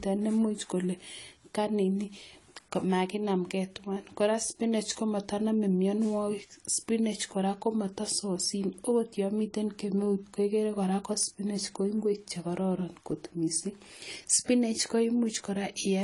nemuch kole ka nini maginamgei tuwan. Kora spinach komataname mienwogik. Spinach kora ko mata sosin. Agot yo miten kemeut ko igere kora ko spinach ko ingwek che kororon kot mising. Spinach koimuch kora